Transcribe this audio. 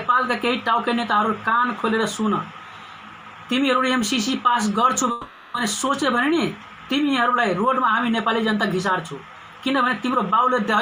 नेपालका केही टाउके नेताहरू कान खोलेर सुन तिमीहरू एमसिसी पास गर्छु भने सोच्यो भने नि तिमीहरूलाई रोडमा हामी नेपाली जनता घिसार्छु किनभने तिम्रो बाउले